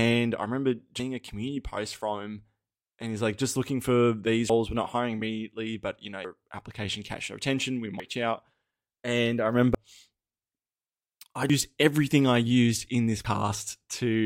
and I remember just seeing a community post from him, and he's like, "Just looking for these roles. We're not hiring immediately, but you know, your application catches our attention, we might reach out." And I remember I used everything I used in this podcast to